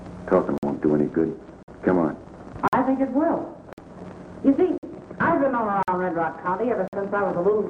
Talking won't do any good. Come on. I think it will. You see, I've been all around Red Rock County ever since I was a little